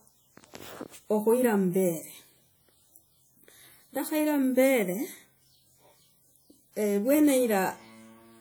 okhuira amabere. Ndakhayira mabere, vwene ira